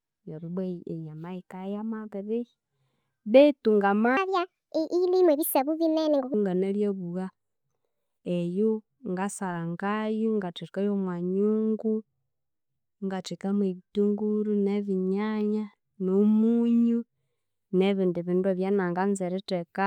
neryo ibwa enyama yikabya iyamabirihya, betu ngamabya iyi iyilhwe mw'ebisabu binene ng'okunganalyabugha eyu ngasarangayu ingatheka y'omwa nyungu, ingatheka mw'ebitunguru n'ebinyanya n'omunyu n'ebindi bindu ebyananganza erithekamu